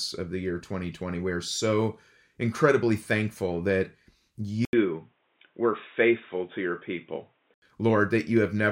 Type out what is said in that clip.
of the year 2020. We are so incredibly thankful that you were faithful to your people. Lord, that you have